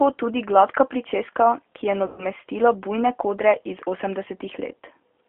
tudi gladka pričeska, ki je nadomestila bujne kodre iz osemdesetih let.